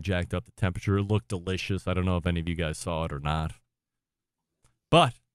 jacked up the temperature, it looked delicious. I don't know if any of you guys saw it or not. But